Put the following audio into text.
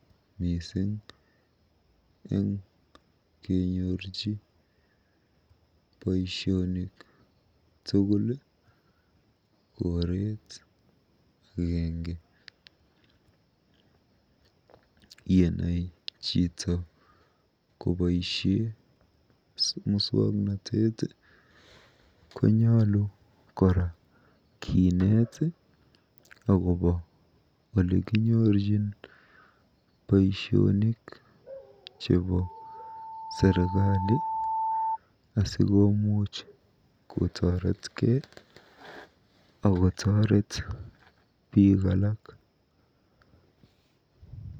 mising eng kenyorchi boisionik tugul koret agenge. Yenai chito agobo muswoknotet konyolu kora kineet olikinyorjin boisionik chebo serikali asikomuuch kotoretkei akotooret biik alak.